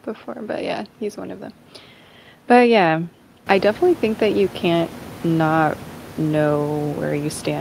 before, but yeah, he's one of them. But yeah, I definitely think that you can't not know where you stand